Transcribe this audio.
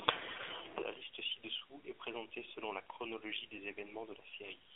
La liste ci-dessous est présentée selon la chronologie des événements de la série.